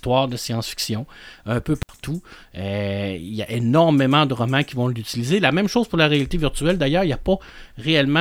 histoires de science-fiction, un peu partout. Euh, il y a énormément de romans qui vont l'utiliser. La même chose pour la réalité virtuelle. D'ailleurs, il n'y a pas réellement